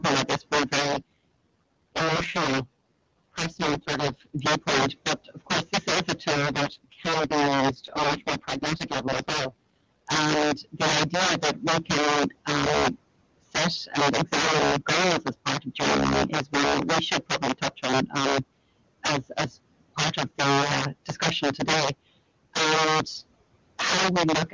about this from a very emotional, personal sort of viewpoint, but of course, this is a tool that can be used on a much more pragmatic level as well. And the idea that we can um, set and examine goals as part of journaling is one that we should probably touch on um, as as part of the uh, discussion today, and how we look